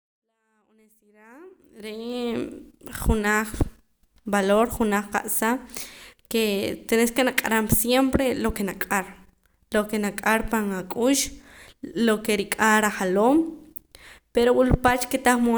La honestidad re' junaj valor junaj qa'sa ke tenés ke naq'aram siempre lo ke nak'ar lo ke nak'ar pan ak'ux lo ke rik'ar ajaloom pero wul pach ke tahmood